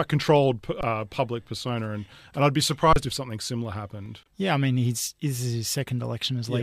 controlled uh, public persona, and, and I'd be surprised if something similar happened. Yeah, I mean, he's this is his second election as leader,